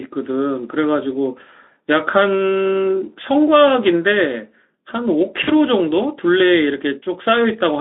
있거든. 그래가지고 약 한 성곽인데 한 5km 정도 둘레에 이렇게 쭉 쌓여 있다고